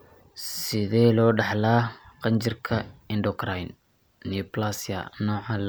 Sidee loo dhaxlaa qanjirka 'endocrine neoplasia' nooca